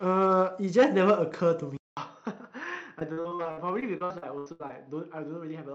uh it just never occurred to me lor I don't know why probably because like also like I don't really have a lot of